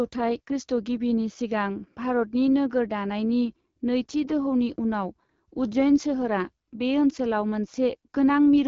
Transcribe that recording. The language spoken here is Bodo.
जौथाइ खृष्टगिबिनि सिगां भारतनि नोगोर दानायनि नैथि दोहौनि समाव उज्जैन सोहोरा बे ओनसोलाव मोनसे गोनां मिरु